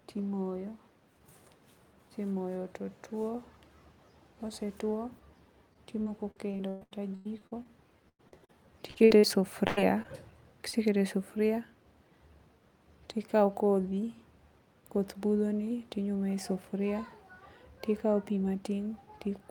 timoyo. Kisemoyo to two kosetwo timoko kendo kata jiko tikete sufria kisekete sufria tikawo kodhi, koth budhoni tinyume i sufria tikawo pi matin tikwoyo